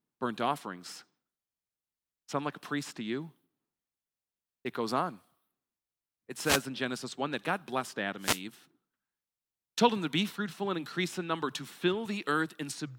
burnt offerings. Sound like a priest to you? It goes on. It says in Genesis 1 that God blessed Adam and Eve told him to be fruitful and increase in number, to fill the earth and subdue